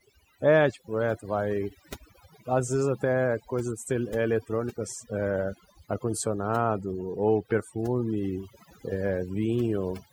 É, tipo, é, tu vai. Às vezes até coisas tel- eh, eletrônicas, eh, ar-condicionado, ou perfume, eh, vinho.